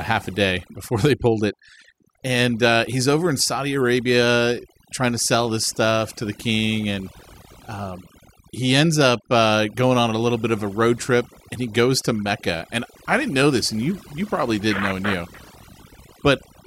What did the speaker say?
half a day before they pulled it. And uh, he's over in Saudi Arabia trying to sell this stuff to the king, and um, he ends up uh, going on a little bit of a road trip, and he goes to Mecca. And I didn't know this, and you you probably did know, and you, but